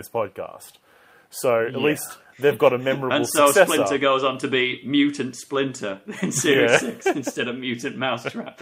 this podcast. So at yeah. least they've got a memorable And so successor. Splinter goes on to be Mutant Splinter in Series yeah. 6 instead of Mutant Mousetrap.